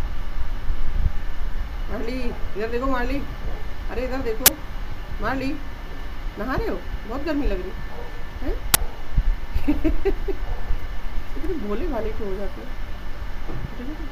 माली इधर देखो माली अरे इधर देखो माली नहा रहे हो बहुत गर्मी लग रही है इतने भोले भाले क्यों हो जाते हैं